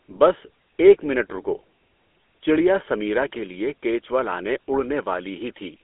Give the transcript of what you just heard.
بس ایک منٹ رُکو۔ چڑیا سمیرا کے لئے کیچوا لانے اُڑنے والی ہی تھی۔